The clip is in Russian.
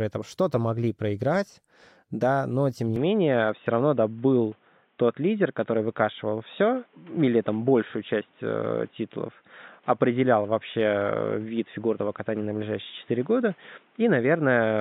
там что-то могли проиграть, да, но, тем не менее, все равно, да, был тот лидер, который выкашивал все, или там большую часть э, титулов, определял вообще э, вид фигурного катания на ближайшие 4 года. И, наверное,